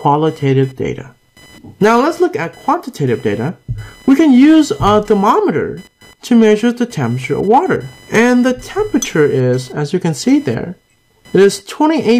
qualitative data. Now let's look at quantitative data. We can use a thermometer to measure the temperature of water. And the temperature is, as you can see there, it is